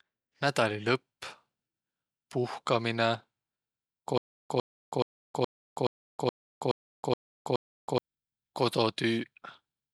Nädälilõpp, puhkaminõ, kodotüüq.